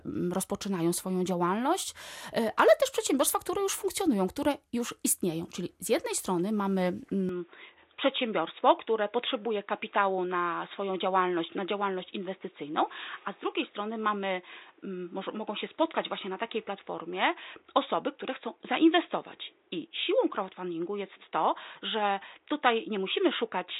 mm, rozpoczynają swoją działalność, e, ale też przedsiębiorstwa, które już funkcjonują, które już istnieją. Czyli z jednej strony mamy mm, przedsiębiorstwo, które potrzebuje kapitału na swoją działalność, na działalność inwestycyjną, a z drugiej strony mamy, mm, mogą się spotkać właśnie na takiej platformie osoby, które chcą zainwestować. I siłą crowdfundingu jest to, że tutaj nie musimy szukać